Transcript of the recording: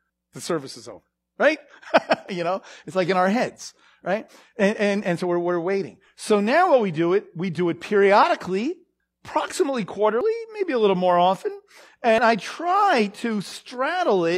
the service is over, right? you know, it's like in our heads, right? And, and, and so we're, we're waiting. So now what we do it, we do it periodically approximately quarterly, maybe a little more often. And I try to straddle it